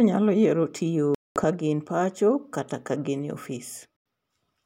nyalo yiero tiyo ka gin pacho kata biro e ofis.